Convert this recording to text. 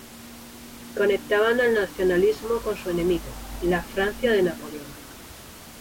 Conectaban al nacionalismo con su enemigo: la Francia de Napoleón.